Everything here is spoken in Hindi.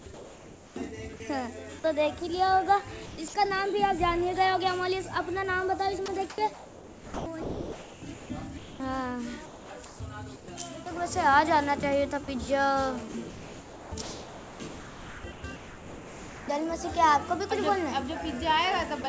हाँ। तो देख ही लिया होगा इसका नाम भी आप जान ही गए होगे अमोली अपना नाम बताओ इसमें देख के अमोली हाँ तो वैसे आ जाना चाहिए था पिज्जा जल मसी क्या आपको भी कुछ बोलना है अब जो पिज्जा आएगा तब